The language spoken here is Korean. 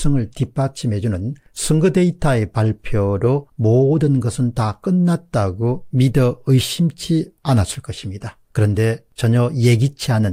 뒷받침해주는 선거 데이터의 발표로 모든 것은 다 끝났다고 믿어 의심치 않았을 것입니다. 그런데 전혀 예기치 않은